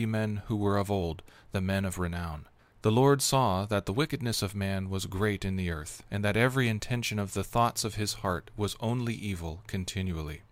men who were of old, the men of renown. The Lord saw that the wickedness of man was great in the earth, and that every intention of the thoughts of his heart was only evil continually.